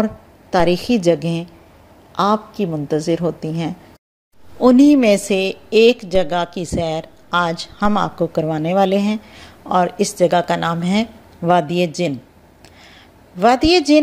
तारीख़ी जगहें आपकी मंतजर होती हैं उन्हीं में से एक जगह की सैर आज हम आपको करवाने वाले हैं और इस जगह का नाम है वादिय जिन वादिय